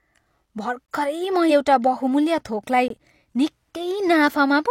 भर्खरै मैले एउटा बहुमुल्य थोकलाई निकै नाफामा